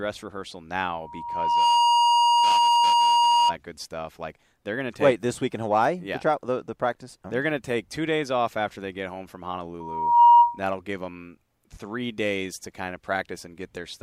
dress rehearsal now because of travel schedules and all that good stuff? Like, they're gonna take wait this week in Hawaii. Yeah, the, tra- the, the practice. They're gonna take two days off after they get home from Honolulu. That'll give them three days to kind of practice and get their stuff